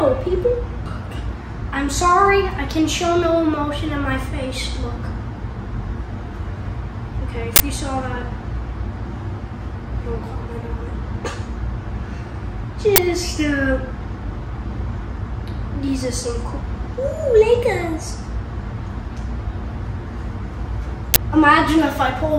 can show no emotion in my face, look. Okay, if you saw that, don't comment on it. Just, uh, these are some cool, ooh, Lakers. Imagine if I pulled